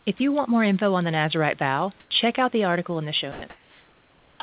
If you want more info on the Nazarite vow, check out the article in the show notes.